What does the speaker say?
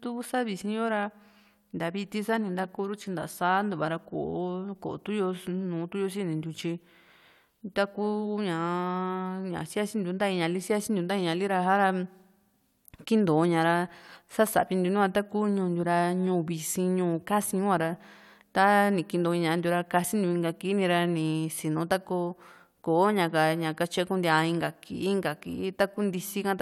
tu santu visi yo ra ntaviti sa nintokoru tyi ntasa ntuap a ra kò´o ru kotu´yo sinintiu tyi taku ñaa ña siasintiu nta in ña li síasintiu nta in ñal ra kintoña ra sasvintiu nu´a taku ñuu yuu ra ñuu visi ñuu ka´sin kua´ra tani kinto in ñaa ntiu ra kasintiu nika kiira ni sinu takó kò´o ña ka ña katye kuntíaa inka kii inka kii taku ntisi